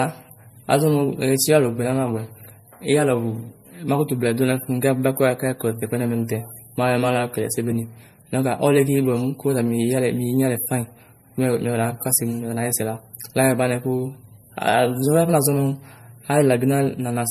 azɔnu etsiyalɛ ɔbu mɔnabuɛ. Lyalɛɔbu ma kutu blayɛduɣa nɛfu nu kɛ bakʋɣa kɛa kɔ tɛkʋɛ nɛmɛ mute maɣa malee kelɛsɛ bene. Dɔŋka olɛ keyi bomu kɔtamini mieyalɛ fayi ku mia miafɔna kasemu miafɔna ɣɛsɛ la, Labuɛanɛ kʋu a du afɔ mazɔnu alɛla bi